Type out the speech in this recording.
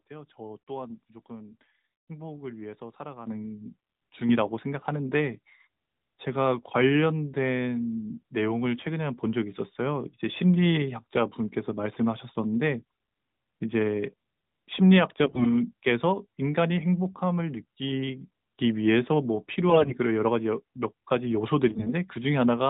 같아요. 저 또한 무조건 행복을 위해서 살아가는 중이라고 생각하는데 제가 관련된 내용을 최근에 한 본 적이 있었어요. 이제 심리학자 분께서 말씀하셨었는데 이제 심리학자분께서 인간이 행복함을 느끼기 위해서 뭐 필요한 그런 여러 가지 여- 몇 가지 요소들이 있는데 그중에 하나가